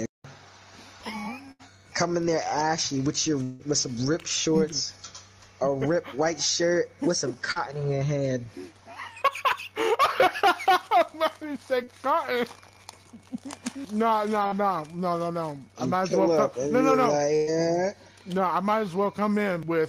nigga. Come in there, ashy, with your rip, with some ripped shorts, a ripped white shirt, with some cotton in your hand. I said cotton. No, no, no, no, no, no. I might as well. no, no, no. yeah. No, I might as well come in with